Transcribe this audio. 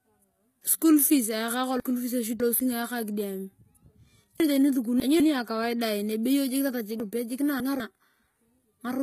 school fees eshutinga kolong ayaka kidiami lanyuni iyong tani isukul ni kawaida lanyuni iyong ebeyo tatach